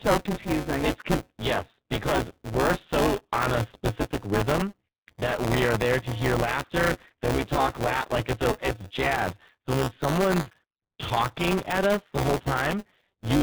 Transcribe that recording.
so confusing, it's con- yes because we're so on a specific rhythm that we are there to hear laughter. Then we talk la- like it's a it's jazz. So when someone's talking at us the whole time. You